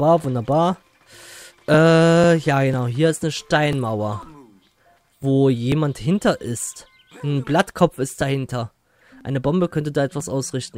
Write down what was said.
wunderbar. Äh, ja genau, hier ist eine Steinmauer. Wo jemand hinter ist. Ein Blattkopf ist dahinter. Eine Bombe könnte da etwas ausrichten.